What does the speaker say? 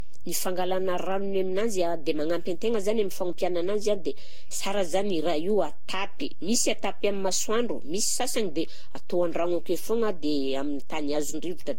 ny fangalana ranony aminanzy a dia magnampy an-tegna zany amin'ny fagnompiana ananzy an dia sara zany i raha io atapy, misy atapy amin'ny masoandro, misy sasany dia atao an-dragno akeo foagna dia amin'ny tany azon-drivotra